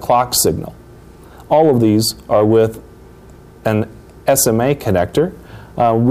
clock signal. All of these are with an SMA connector. Uh, we